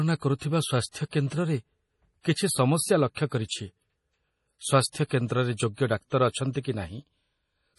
କରୁଥିବା ସ୍ୱାସ୍ଥ୍ୟ କେନ୍ଦ୍ରରେ କିଛି ସମସ୍ୟା ଲକ୍ଷ୍ୟ କରିଛି। ସ୍ୱାସ୍ଥ୍ୟ କେନ୍ଦ୍ରରେ ଯୋଗ୍ୟ ଡାକ୍ତର ଅଛନ୍ତି କି ନାହିଁ,